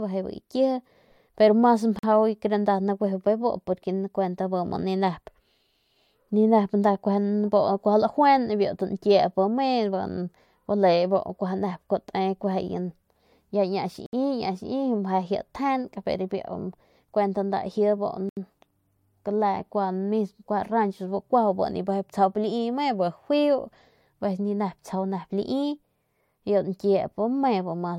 pero mas mjau nda laji naguiju laji bi nda nip nau lajuen biu tañkiep bi me kle bu kuaju nda rancho nip tsjau lai pik nip tsjau nep lai y bu nkiep bi me